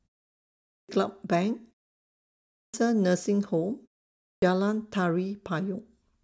Siglap Bank Windsor Nursing Home Jalan Tari Payong